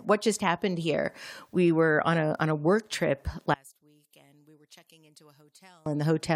What just happened here? We were on a, on a work trip last week and we were checking into a hotel and the hotel